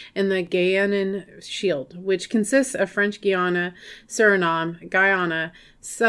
in the Guianan Shield, which consists of French Guiana, Suriname, Guyana,